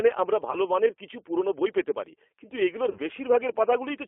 আমরা ভালো মানের কিছু পুরনো বই পেতে পারি, কিন্তু এগুলোর বেশিরভাগের পাতাগুলোই তো